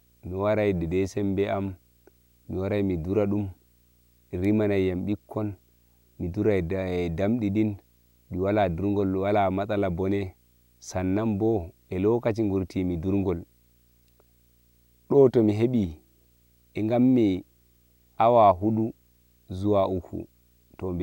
mi wadai dai- dai sembe am mi warai mi ndura dum e rimana yam bikkon mi ndura damdi din wala ndurgol wala matsala bone san nan e lokaci ngimmi ndurgol do to mi hebi e ganmi awa hudu zuwa uku to